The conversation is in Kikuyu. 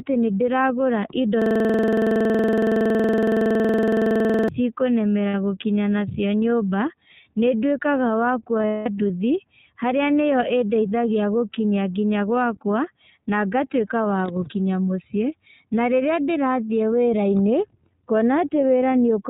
atĩ nĩndĩragũra indo nĩcikũnemera gũkinya nacio nyũmba, nĩndũikaga wa kuoya nduthi, harĩa nĩyo ĩndeithagia gũkinya nginya gwakwa, na ngatuĩka wa gũkinya mũciĩ, na rĩrĩa ndĩrathiĩ wĩrainĩ, kuona atĩ wĩra